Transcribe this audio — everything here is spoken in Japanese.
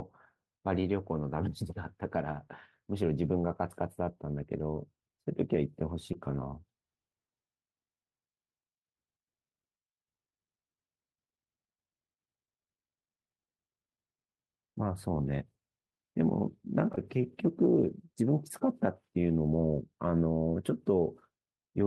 パリ旅行のダメージがあったから、むしろ自分がカツカツだったんだけど、そういう時は言ってほしいかな。まあそうね。でも、なんか結局、自分きつかったっていうのも、あの、ちょっと余